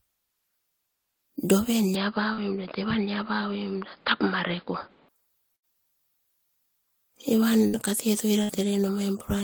doven evat nia pawoim da tap mareao. Evan eram katet eram oirat eram puran